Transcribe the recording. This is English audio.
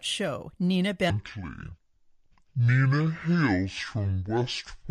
show, Nina Bentley. Nina hails from Westport,